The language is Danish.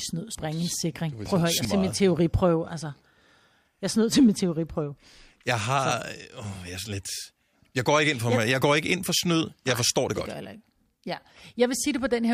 snød, så springe en sikring. Prøv at høre, jeg til min teoriprøve. Altså, jeg snød til min teoriprøve. Jeg har... Oh, jeg er lidt... Jeg går ikke ind for, jeg... jeg går ikke ind for snød. Jeg Ej, forstår det, det godt. Gør jeg Ja. Jeg vil sige det på den her